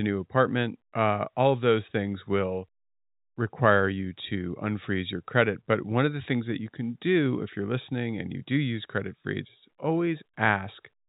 new apartment. Uh, all of those things will require you to unfreeze your credit. But one of the things that you can do if you're listening and you do use credit freeze is always ask